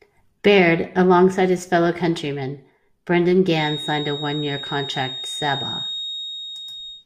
Baird, alongside his fellow countrymen, Brendan Gan signed a one-year contract Sabah.